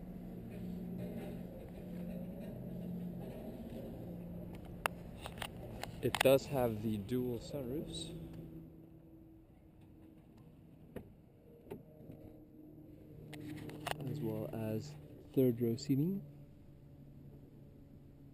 It does have the dual sunroofs. third row seating.